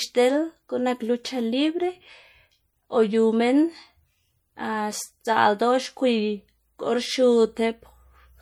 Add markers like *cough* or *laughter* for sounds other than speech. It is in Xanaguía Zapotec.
xdil guꞌn nak lucha libre o yu minn *hesitation* sdzaꞌl ldoꞌ xgwiy or xiu tib